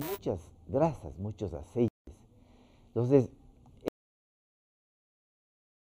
muchas grasas, muchos aceites. Entonces, desde